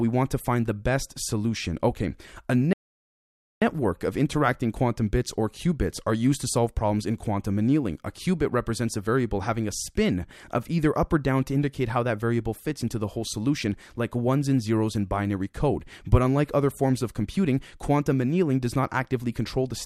we want to find the best solution. Okay, a network of interacting quantum bits or qubits are used to solve problems in quantum annealing. A qubit represents a variable having a spin of either up or down to indicate how that variable fits into the whole solution, like ones and zeros in binary code. But unlike other forms of computing, quantum annealing does not actively control the